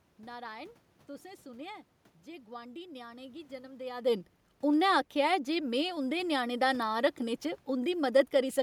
नारायण, तुसें सुनेआ ऐ जे गुआंढी ञ्याणे गी जनम देआ दे न? उ'न्नै आखेआ जे में उं'दे ञ्याणे दा नांऽ रक्खने च उं'दी मदद करी